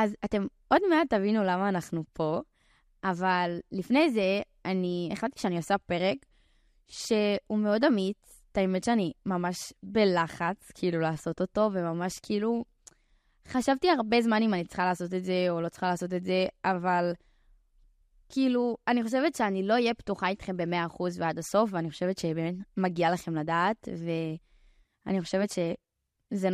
אז אתם עוד מעט תבינו למה אנחנו פה, אבל לפני זה, אני החלטתי שאני עושה פרק שהוא מאוד אמיץ. את האמת שאני ממש בלחץ, כאילו, לעשות אותו, וממש כאילו... חשבתי הרבה זמן אם אני צריכה לעשות את זה או לא צריכה לעשות את זה, אבל כאילו, אני חושבת שאני לא אהיה פתוחה איתכם ב-100% ועד הסוף, ואני חושבת שבאמת מגיע לכם לדעת, ואני חושבת ש... זה